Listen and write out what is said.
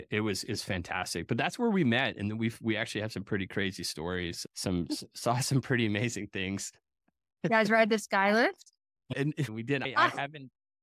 it was is fantastic. But that's where we met, and we we actually have some pretty crazy stories. Some saw some pretty amazing things. You guys ride the skylift? And we did. I, ah, I haven't.